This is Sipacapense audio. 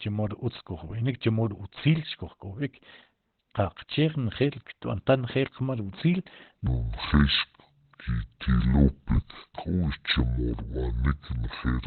chemo ri utz kuj b'inik chemo ri utziil xkuj k'ob'ik qaqche njeel xtb'antaj njeel qmaal ri utziil no'j njeel tyolwik puk k'u'x chemo rb'anik njeel